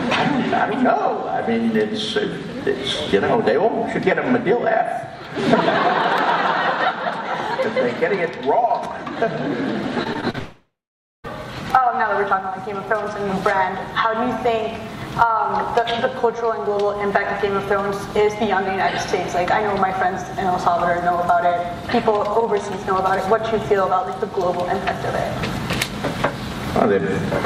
I don't, I don't know. I mean, it's, it's, you know, they all should get a Medill F. they're getting it wrong. oh, now that we're talking about Game of Thrones and the brand, how do you think um, the, the, cultural and global impact of Game of Thrones is beyond the United States? Like, I know my friends in El Salvador know about it. People overseas know about it. What do you feel about like the global impact of it? Well,